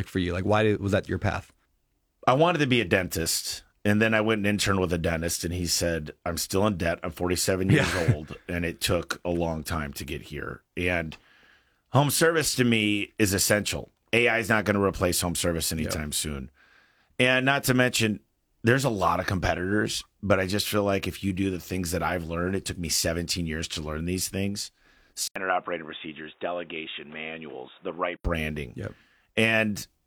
for you, like why did, was that your path? I wanted to be a dentist, and then I went and interned with a dentist, and he said, "I'm still in debt. I'm 47 years yeah. old, and it took a long time to get here." And home service to me is essential. AI is not going to replace home service anytime yep. soon. And not to mention, there's a lot of competitors, but I just feel like if you do the things that I've learned, it took me 17 years to learn these things standard operating procedures, delegation, manuals, the right branding. Yep. And